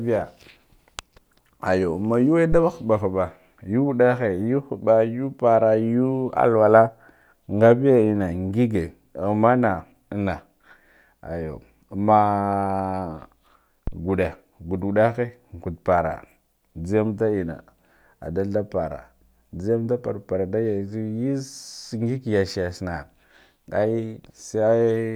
biya ayu amman yuwe ah da hubba hubba yu woddahi yuw hubba yuw parra yow alwula, ngabiya enna ngige ammana anna aya amma gudde gudde wadahi gudula pona nzeyam da par por nda yaze yis ngig yas yas nah, ai sai